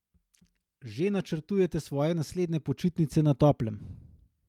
Že načrtujete svoje naslednje počitnice na toplem?